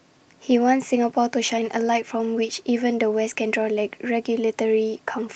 he wants Singapore to shine A light from which even the west can draw leg regulatory comfort